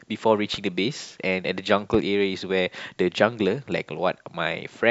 before reaching the base and at the jungle area is where the jungler like what my